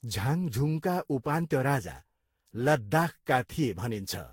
झाङझुङका उपान्त्य राजा लद्दाखका थिए भनिन्छ।